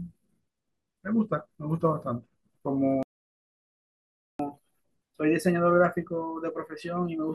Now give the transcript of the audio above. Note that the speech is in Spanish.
me gusta, me gusta bastante. Como soy diseñador gráfico de profesión y me gusta